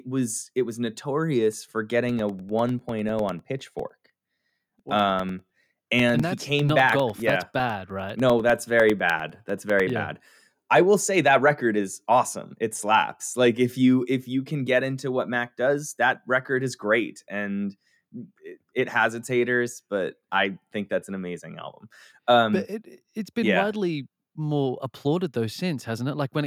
was it was notorious for getting a 1.0 on Pitchfork. Um, and, and that's he came not back. Golf. Yeah. That's bad, right? No, that's very bad. That's very yeah. bad. I will say that record is awesome. It slaps. Like if you if you can get into what Mac does, that record is great and it, it has its haters, but I think that's an amazing album. Um, but it it's been yeah. widely more applauded though since, hasn't it? Like when